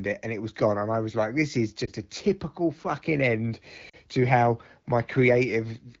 it and it was gone. And I was like, this is just a typical fucking end to how my creative